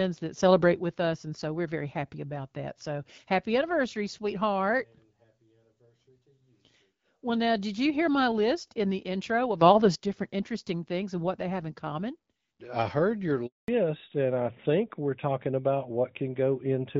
that celebrate with us, and so we're very happy about that. So happy anniversary, sweetheart. Well, now, did you hear my list in the intro of all those different interesting things and what they have in common? I heard your list, and I think we're talking about what can go into